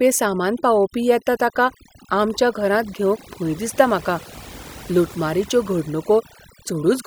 सामान पावोवपी येता ताका आमच्या घरांत घेवंक भंय दिसता म्हाका. लुटमारीच्यो घडणुको चडूच